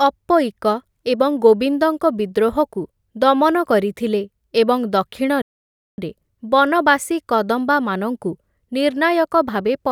ଅପ୍ପୟିକ ଏବଂ ଗୋବିନ୍ଦଙ୍କ ବିଦ୍ରୋହକୁ ଦମନ କରିଥିଲେ ଏବଂ ଦକ୍ଷିଣରେ ବନବାସୀ କଦମ୍ବାମାନଙ୍କୁ ନିର୍ଣ୍ଣାୟକ ଭାବେ